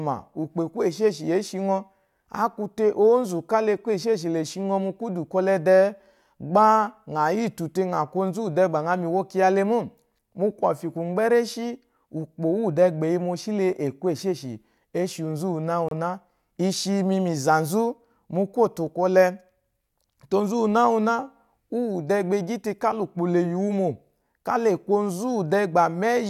mà, ùkpò è kwú èshêshì ě shi ŋɔ. Á kwu te onzù káa la e kwú èshêshì la è shi ŋɔ mu kwúdù kwɔlɛ dɛɛ gbá ŋa yítù te ŋa kwu onzu úwù dɛɛ gbà ŋa yitú te ŋa kwu onzu úwù dɛɛ gbà ŋa yi mu ìwo kyiya le mô. Mu kwɔfyì kwù mgbɛ́ réshí, ùkpò úŋwù dɛɛ gbà è yi mu oshí le è kwú èshêshì é shi onzu úwunáwuná. I shi mi mu ìzà nzú, mu kwótò kwɔlɛ, te onzu úwunáwuná úwù dɛɛ gbà e gyí te káa la ùkpò la è yì wu mò, ká la è kwu onzu úwù dɛɛ gbà mu ɛ́zhíi